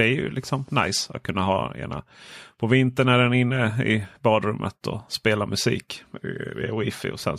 är ju liksom nice att kunna ha ena på vintern är den inne i badrummet och spelar musik via wifi. Och sen